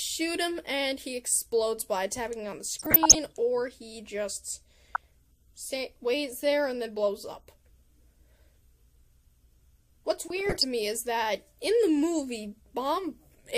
shoot him and he explodes by tapping on the screen or he just waits there and then blows up what's weird to me is that in the movie, bomb